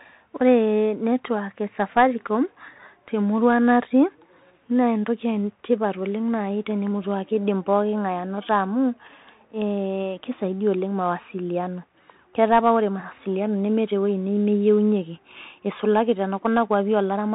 Ore network e safaricom temurua natii naa entoki e tipat oleng tenaa kiedim kila oltungani anoto amu keretisho amu keisaidia mawasilian eisulaki tekuna muruan oo laramatak